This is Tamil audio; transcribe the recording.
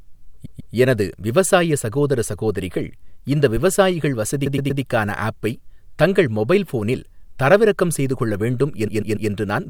எனது விவசாய சகோதர சகோதரிகள் இந்த விவசாயிகள் வசதிக்கான ஆஃப்பை தங்கள் மொபைல் ஃபோனில் தரவிறக்கம் செய்து கொள்ள வேண்டும் என்று நான்